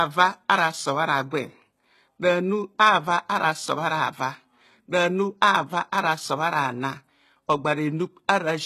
ara sub ara gwen ranu rava ava sub ara eva ranu rava ara sub ara atar ranu rava ara sub ara anar, ranub ara